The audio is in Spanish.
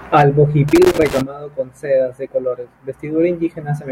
albo hipil recamado con sedas de colores, vestidura indígena